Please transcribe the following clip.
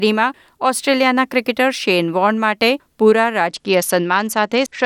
હાજરીમાં ઓસ્ટ્રેલિયાના cricketer Shane Warne માટે પૂરા રાજકીય સન્માન સાથે